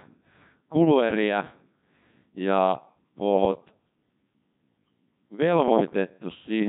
kulueriä ja oot velvoitettu siihen,